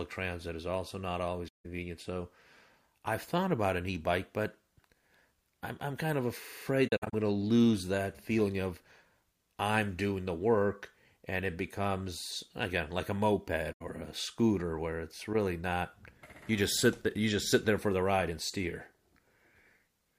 transit is also not always convenient. So I've thought about an e-bike, but I'm I'm kind of afraid that I'm going to lose that feeling of I'm doing the work and it becomes again like a moped or a scooter where it's really not you just sit th- you just sit there for the ride and steer